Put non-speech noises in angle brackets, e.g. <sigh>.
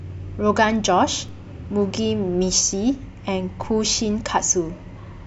<noise> Rogan Josh Mugi Meshi and Kushikatsu